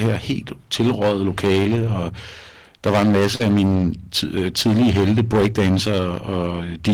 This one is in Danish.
her helt tilrådede lokale, og der var en masse af mine øh, tidlige helte, breakdancer og